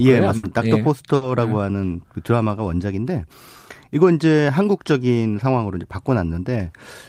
예 맞습니다. 닥터 예. 포스터라고 예. 하는 그 드라마가 원작인데 이거 이제 한국적인 상황으로 이제 바꿔놨는데